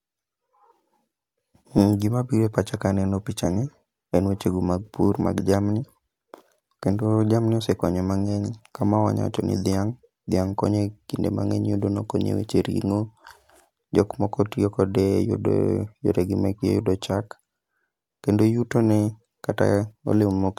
Gima bire pacha kaneno picha ni en weche go mag pur mag jamni, kendo jamni ose konyo mang'eny. Kama wanya wacho ni dhiang' dhiang' konyo e kinde mang'eny iyudo nokonyo e weche ring'o. Jok moko tiyo kode e yudo yore gi meke yudo chak, kendo yuto ne kata olemo